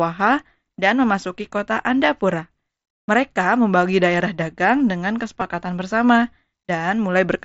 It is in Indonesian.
Telawaha dan memasuki kota Andapura. Mereka membagi daerah dagang dengan kesepakatan bersama dan mulai